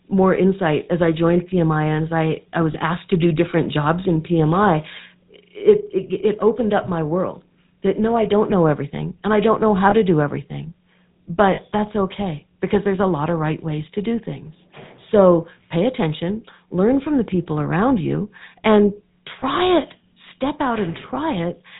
more insight as I joined PMI and as I, I was asked to do different jobs in PMI it, it, it opened up my world that no, I don't know everything and I don't know how to do everything, but that's okay because there's a lot of right ways to do things. So pay attention, learn from the people around you, and try it. Step out and try it,